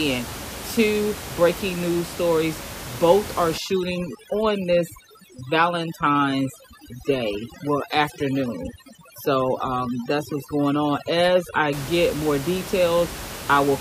again, two breaking news stories. Both are shooting on this Valentine's Day, well, afternoon. So um, that's what's going on. As I get more details, I will